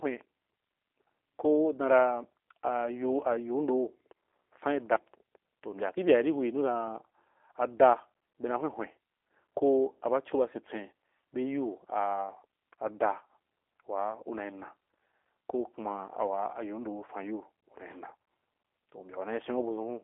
hwenhwen koh u danra a you, ayo ndou fan daī yui toh u mbya ki byeari kuyinu dan ada bena hwenhwen koh a baco basen tswen be yiu, ada waa u nai nna koh kuma wa̍a ayondou fan yiu u na nna toh mbya u tyen’u budʒun hun